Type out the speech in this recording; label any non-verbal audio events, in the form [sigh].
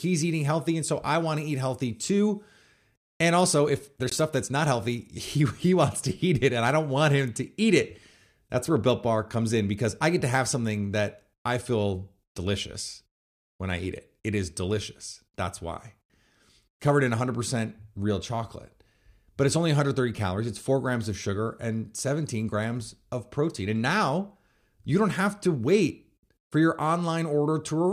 he's eating healthy. And so I want to eat healthy too. And also, if there's stuff that's not healthy, [laughs] he, he wants to eat it and I don't want him to eat it. That's where Built Bar comes in because I get to have something that I feel delicious when I eat it. It is delicious. That's why. Covered in 100% real chocolate. But it's only 130 calories, it's four grams of sugar and 17 grams of protein. And now you don't have to wait for your online order to